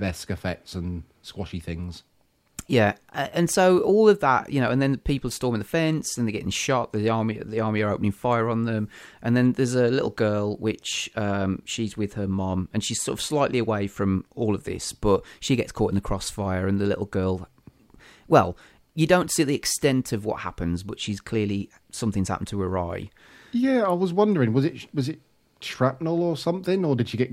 effects and squashy things. Yeah, and so all of that, you know, and then people storming the fence, and they're getting shot. The army, the army are opening fire on them, and then there's a little girl which um, she's with her mom, and she's sort of slightly away from all of this, but she gets caught in the crossfire, and the little girl, well, you don't see the extent of what happens, but she's clearly something's happened to her eye. Yeah, I was wondering, was it was it shrapnel or something, or did she get